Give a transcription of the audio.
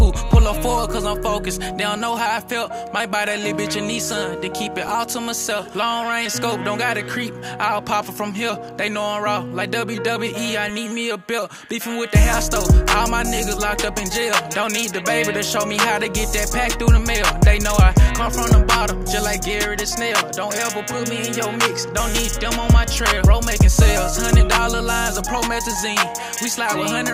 Pull up forward cause I'm focused, they don't know how I felt Might buy that little bitch a Nissan, to keep it all to myself Long range scope, don't gotta creep, I'll pop it from here They know I'm raw, like WWE, I need me a belt Beefing with the house though, all my niggas locked up in jail Don't need the baby to show me how to get that pack through the mail They know I from the bottom, just like Gary the Snail. Don't ever put me in your mix, don't need them on my trail. Roll making sales, hundred dollar lines of promethazine. We slide with hundred